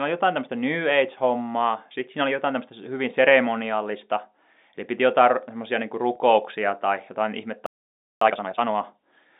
oli jotain tämmöistä New Age-hommaa, sitten siinä oli jotain tämmöistä hyvin seremoniallista, eli piti jotain semmoisia niin rukouksia tai jotain ihme taikasanoja sanoa.